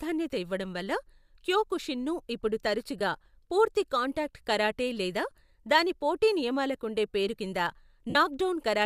ప్రాధాన్యత ఇవ్వడం వల్ల, క్యోకుషిన్ను ఇప్పుడు తరచుగా పూర్తి కాంటాక్ట్ కరాటే లేదా , దాని పోటీ నియమాలకుండే పేరు కింద నాక్డౌన్